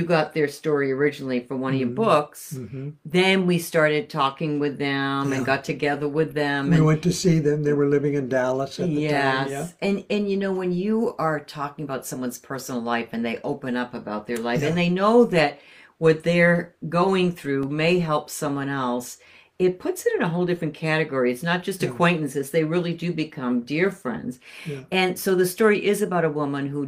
got their story originally for one of your mm-hmm. books, mm-hmm. then we started talking with them yeah. and got together with them. We and, went to see them. They were living in Dallas at the yes. time. Yeah. And and you know when you are talking about someone's personal life and they open up about their life yeah. and they know that what they're going through may help someone else it puts it in a whole different category. It's not just yeah. acquaintances, they really do become dear friends. Yeah. And so the story is about a woman who